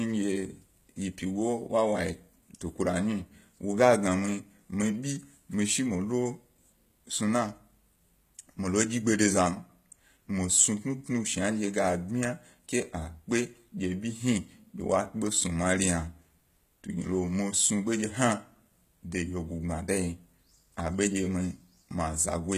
ndye yi pyigo y. y tukura nyi, wo ga mi, mi abi milo dyigbe de zaza yeri, mi sun tnu tnu ghadye ga ḃaya, ke a kpe dye abi hni wo ḃo snu mair yna, tugne lo mi snu hna de wye gu gbmada yis. A ḃo ndye ma azago